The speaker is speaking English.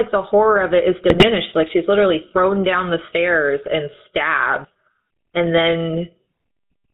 like the horror of it is diminished. Like she's literally thrown down the stairs and stabbed. And then